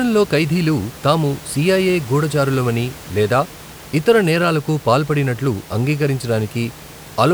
శిబిరంలోని ఖైదీలు, తాము సిఐఏ గూఢచారులమని లేదా ఇతర నేరాలకు పాల్పడినట్లు అంగీకరించడానికి,